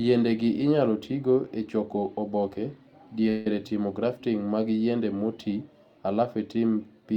yiende gi inyalo tiigo e choko oboke diere timo grafting mag yiende motii alafu itim